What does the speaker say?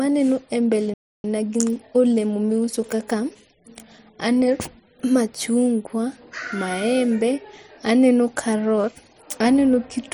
maneno e mbele na gin olemo miuso kaka, aneno machungwa, maembe, aneno karot, aneno